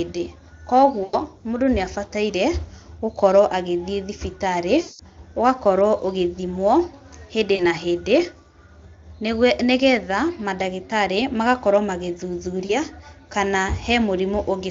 hĩndĩ. Koguo mũndũ nĩ abataire gũkorwo agĩthiĩ thibitarĩ, ũgakorwo ũgĩthimwo hĩndĩ na hĩndĩ, nĩgetha mandagĩtarĩ magakorwo magĩthuthuria kana he mũrimũ